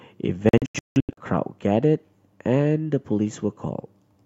eventually a crowd gathered and the police were called